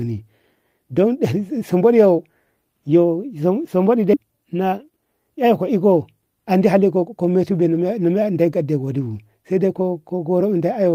zoni don somdoɗi yo- yo somboɗi yo- yo daina ey ko iko andi hali ka medtu bennobu sai dai ko ka eyko yo wo yo